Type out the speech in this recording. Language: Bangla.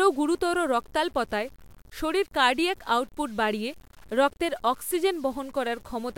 গুরুতর রক্তাল্পতায়, শরীর কার্ডিয়াক আউটপুট বাড়িয়ে রক্তের অক্সিজেন বহন করার ক্ষমতার